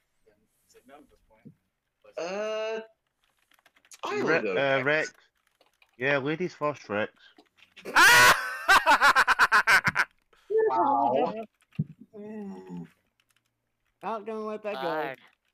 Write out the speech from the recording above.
Uh, I Re go uh, Rex. Yeah, ladies first, Rex. Ah! wow. Mm. Not gonna let that Bard. go.